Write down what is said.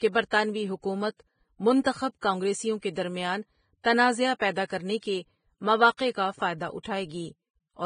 کہ برطانوی حکومت منتخب کانگریسیوں کے درمیان تنازعہ پیدا کرنے کے مواقع کا فائدہ اٹھائے گی،